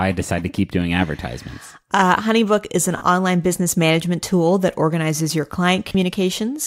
I decide to keep doing advertisements. Uh, Honeybook is an online business management tool that organizes your client communications,